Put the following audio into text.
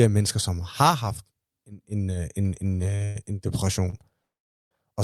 mennesker, som har haft en, en, øh, en, en, øh, en depression, og